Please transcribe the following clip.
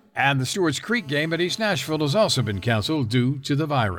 and the Stewart's Creek game at East Nashville has also been canceled due to the